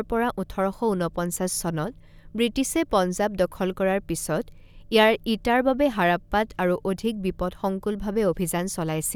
পৰা ওঠৰ শ ঊনপঞ্চাছ চনত ব্ৰিটিছে পঞ্জাব দখল কৰাৰ পিছত ইয়াৰ ইটাৰ বাবে হাৰাপ্পাত আৰু অধিক বিপদসংকুলভাৱে অভিযান চলাইছিল।